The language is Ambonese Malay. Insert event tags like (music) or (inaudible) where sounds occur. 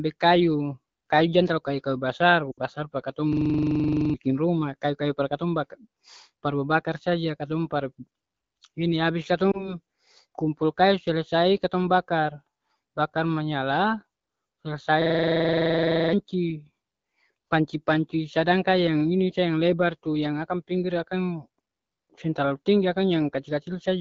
kayu. Kayu jang talalu kayu kayu basar. Basar par katong biking rumah. Kayu-kayu par katong bakar (hesitation) par babakar saja. Katong par ini. Abis katong kumpul kayu selesai, katong bakar. Bakar manyala selesai, panci. Panci panci sadang ka yang ini sa yang lebar tu yang akang pinggir akang seng talalu tinggi, akang yang kacil-kacil saja